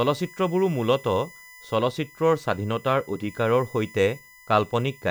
চলচ্চিত্ৰবোৰো মূলতঃ চলচ্চিত্ৰৰ স্বাধীনতাৰ অধিকাৰৰ সৈতে কাল্পনিক